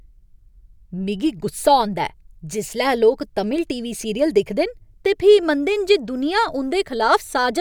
मिगी गुस्सा औंदा ऐ जिसलै लोक तमिल टी. वी. सीरियल दिखदे न ते फ्ही मनदे न जे दुनिया उं'दे खलाफ साजश